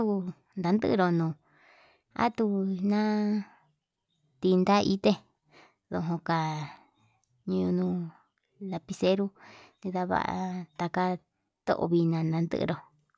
ndanderu no'o, atuna inta ité ndoka ñunu lapicero nedava taka tovin ndanan ndenró.